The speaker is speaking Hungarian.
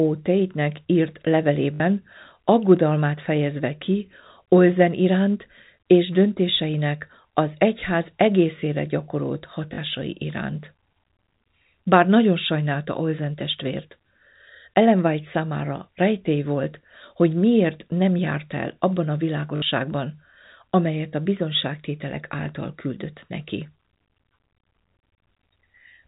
Tate-nek írt levelében, aggodalmát fejezve ki Olzen iránt és döntéseinek az egyház egészére gyakorolt hatásai iránt. Bár nagyon sajnálta Olzen testvért, Ellen White számára rejtély volt, hogy miért nem járt el abban a világosságban, amelyet a bizonságtételek által küldött neki.